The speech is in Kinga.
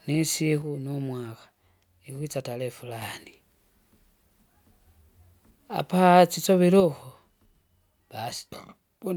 nisiku, numwaka, ikwisa tarehe furani. Apaa sisovile uho, basi